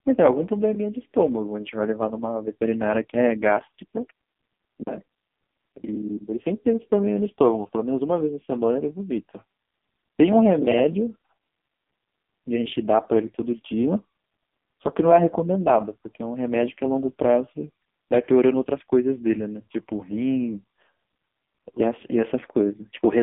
Então algum probleminha de estômago. A gente vai levar numa veterinária que é gástrica, né? E ele sempre teve esse probleminha no estômago. Pelo menos uma vez na semana ele vomita. Tem um remédio que a gente dá pra ele todo dia. Só que não é recomendado, porque é um remédio que a longo prazo vai piorando outras coisas dele, né? Tipo rim e, as- e essas coisas. Tipo,